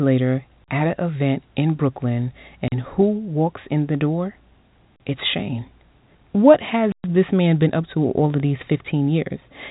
later, at an event in Brooklyn, and who walks in the door? It's Shane what has this man been up to all of these 15 years?